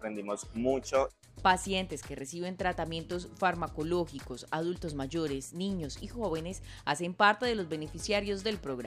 aprendimos mucho. Pacientes que reciben tratamientos farmacológicos, adultos mayores, niños y jóvenes hacen parte de los beneficiarios del